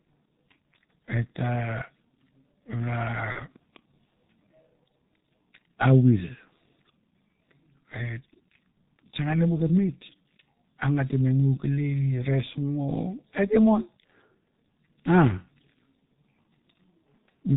et ta ra awil, a e tsanga bu kapnets a nga te me ngou kelei, res mo a et te mon.